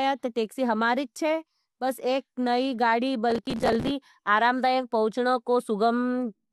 है तो टेक्सी हमारी छ। पस एक नई गाड़ी बल्कि जल्दी आरामदायक पहुचनो को सुगम